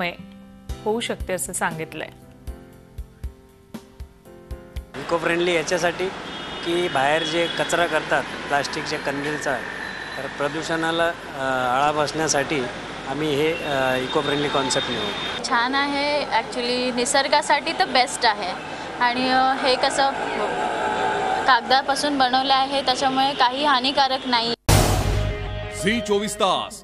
होऊ शकते असं सांगितलंय इको फ्रेंडली याच्यासाठी की बाहेर जे कचरा करतात प्लास्टिकच्या कंदीलचा तर प्रदूषणाला आळा बसण्यासाठी आम्ही हे इको फ्रेंडली कॉन्सेप्ट छान आहे ॲक्च्युली निसर्गासाठी तर बेस्ट आहे आणि हे कसं कागदापासून बनवलं आहे त्याच्यामुळे काही हानिकारक नाही झी चोवीस तास